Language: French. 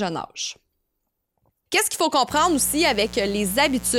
jeune âge. Qu'est-ce qu'il faut comprendre aussi avec les habitudes?